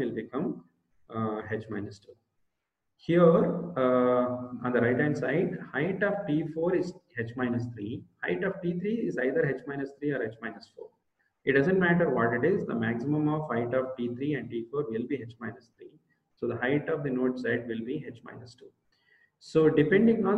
will become uh, h minus 2. Here, uh, on the right hand side, height of t4 is h minus 3. Height of t3 is either h minus 3 or h minus 4. It doesn't matter what it is, the maximum of height of t3 and t4 will be h minus 3. So the height of the node Z will be h minus 2. So depending on